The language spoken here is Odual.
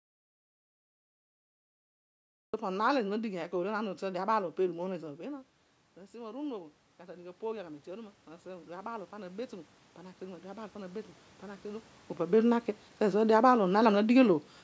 dighi onon aar lo ezor no dighigha ōolo na, ezo bha adio bha abaalō pe dum ōbhō gha benaan. Amem nasi marunuobho kana tadigh apooghia. Abaalō pana nabetunu abon naki tedum ō, abaaal panabetunu pana kitedum ezobhō onon aar lo ami na dighi olo bhō,